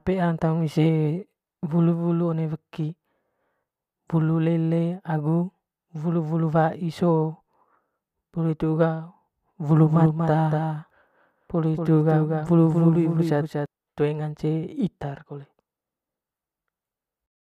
peang taung ise wulu wulu one weki wulu lele agu wulu wulu aii so poli hitu ga wulu mata puli hitu ga wulu wulu sot toe ngance itar kole.